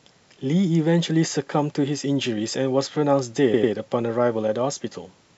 Lee eventually succumbed to his injuries and was pronounced dead upon arrival at the hospital